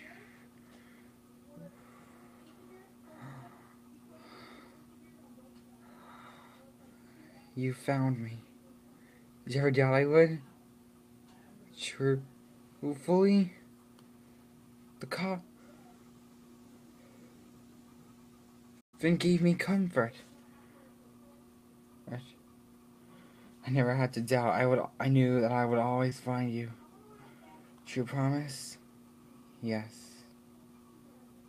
you found me. Did you would? Dollywood? Truthfully? The cop then gave me comfort. I never had to doubt. I would. I knew that I would always find you. True promise? Yes.